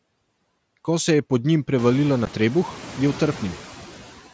Ko se je pod njim prevalila na trebuh, je otrpnil.